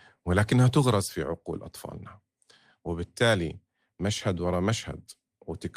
ولكنها تغرز في عقول أطفالنا وبالتالي مشهد ورا مشهد وتكرار